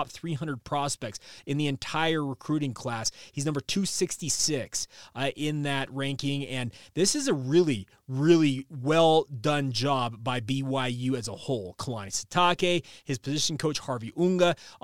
300 prospects in the entire recruiting class. He's number 266 six uh, in that ranking. And this is a really, really well done job by BYU as a whole. Kalani Sitake, his position coach Harvey Unga,